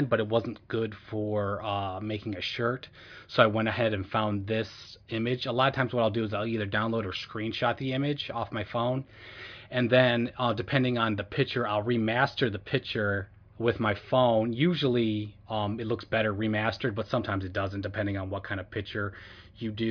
but it wasn't good for uh, making a shirt. So I went ahead and found this image. A lot of times, what I'll do is I'll either download or screenshot the image off my phone. And then, uh, depending on the picture, I'll remaster the picture with my phone. Usually, um, it looks better remastered, but sometimes it doesn't, depending on what kind of picture you